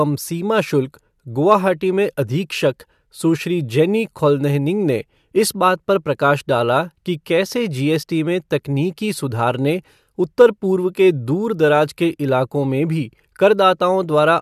सीमा शुल्क, गुवाहाटी में अधीक्षक सुश्री जेन्नी खॉलनेहनिंग ने इस बात पर प्रकाश डाला कि कैसे जीएसटी में तकनीकी सुधार ने उत्तर पूर्व के दूरदराज के इलाकों में भी करदाताओं द्वारा